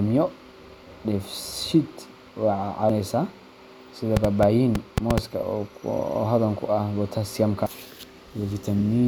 enzymo dheefshiid caawinaya sida papain; mooska, oo hodan ku ah potassiumka iyo fitamiin